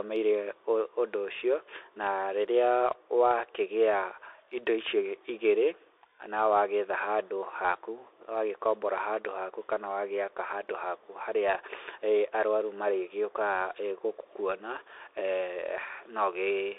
ũgĩthomeire ũndũ ũcio na rĩrĩa wakĩgĩa indo icio igĩrĩ na gĩetha handũ haku, wagĩkombora handũ haku kana wagĩaka handũ haku harĩa eeh arwaru magĩgĩũkaga ehh gũkwona eeh noũgĩ